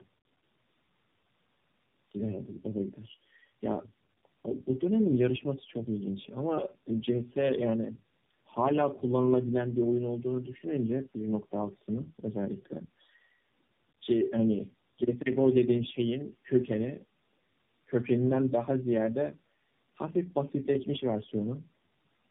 Gider o da, o da gider. Ya o, o dönemin yarışması çok ilginç. Ama CS yani hala kullanılabilen bir oyun olduğunu düşününce 1.6'sının özellikle. Ki hani CSGO dediğin şeyin kökeni kökeninden daha ziyade hafif basitleşmiş versiyonu.